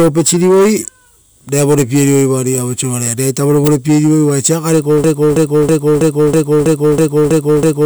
opesirivoi, rera vorepierivoi reraita sovarai vorevorepierivoi uva osia gare kovoviaita eake-aita